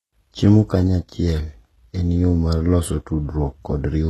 Chiemo kanyachiel en yo mar loso tudruok kod